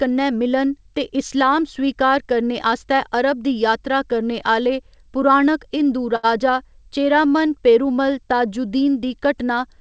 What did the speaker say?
कन्नै मिलन ते इस्लाम स्वीकार करने आस्तै अरब दी यात्रा करने आह्‌‌‌ले पुराणक हिंदू राजा चेरामन पेरुमल ताजुद्दीन दी घटना